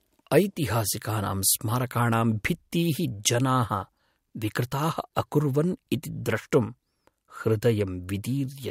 ऐतिहासिकानां स्मारकाणां भित्तीः जनाः विकृताः अकुर्वन् इति द्रष्टुं हृदयं विदीर्यते।